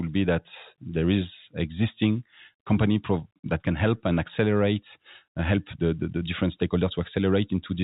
will be that there is existing company prov- that can help and accelerate, uh, help the, the, the different stakeholders to accelerate into this